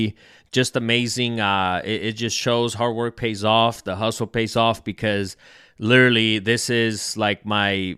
just amazing. Uh, it, it just shows hard work pays off. The hustle pays off because literally this is like my